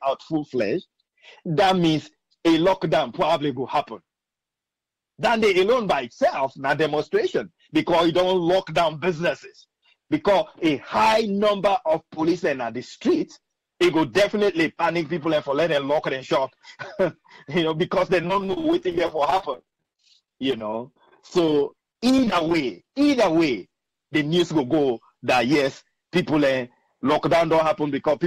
out full fledged, that means a lockdown probably will happen. Then they alone by itself, not demonstration, because you don't lock down businesses. Because a high number of police and at the street, it will definitely panic people and for letting lock and shock, you know, because they don't know what thing will happen, you know. So either way, either way, the news will go that yes, people eh, lockdown don't happen because